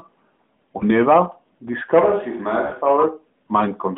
Onewa discovers his mask power, mind-control.